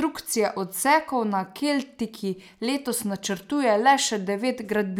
rekonstrukcije odsekov na keltiki letos načrtuje le še devet